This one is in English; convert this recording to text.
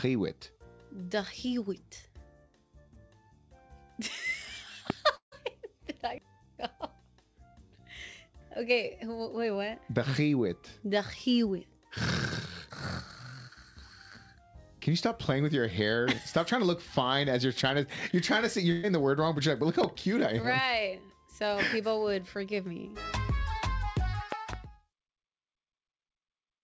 Khiwit. The okay, wait, what? The Khiwit. The Can you stop playing with your hair? Stop trying to look fine as you're trying to. You're trying to say you're saying the word wrong, but you're like, but look how cute I am. Right. So people would forgive me.